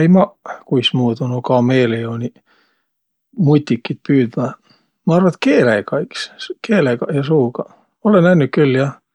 maq, kuismuudu nuuq kameeleoniq mutikit püüdväq. Ma arva et keelega iks, s- keelegaq ja suugaq. Ma olõ nännüq jah